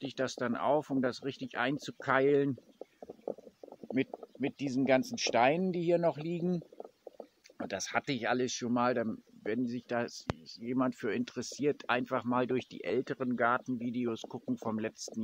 ich das dann auf, um das richtig einzukeilen mit, mit diesen ganzen Steinen, die hier noch liegen. Und das hatte ich alles schon mal, dann wenn sich da jemand für interessiert, einfach mal durch die älteren Gartenvideos gucken vom letzten